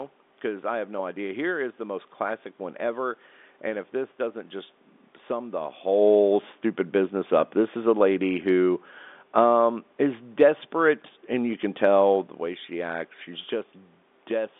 Because I have no idea. Here is the most classic one ever. And if this doesn't just sum the whole stupid business up, this is a lady who um, is desperate, and you can tell the way she acts. She's just